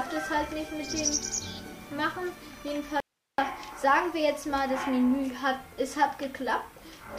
es halt nicht mit dem Machen. Jedenfalls, sagen wir jetzt mal, das Menü hat, es hat geklappt.